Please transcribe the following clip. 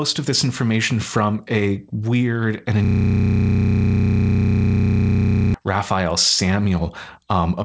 most of this information from a weird and Raphael Samuel um,